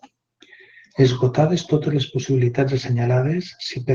Esgotades totes les possibilitats assenyalades, si